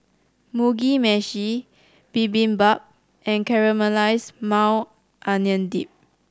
Mugi Meshi Bibimbap and Caramelized Maui Onion Dip